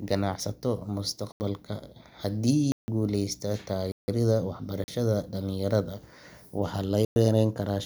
ganacsato mustaqbalka. Haddii lagu guuleysto taageeridda waxbarashada dhalinyarada, waxaa la yarayn karaa